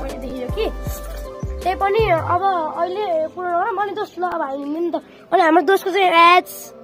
पहिले देखियो कि त्यही पनि अब अहिले पुरा मैले दोष ल अब हामी हिँड्नु नि त अनि हाम्रो दोस्तको चाहिँ एज